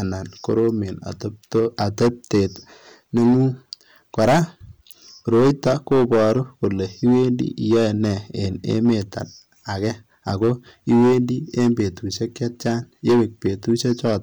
anan koromen atebtet neng'ung, kora koroiton koboru kolee iwendii iyoee nee en emet akee akoo iwendii en betushek chetian yebeek betushechoton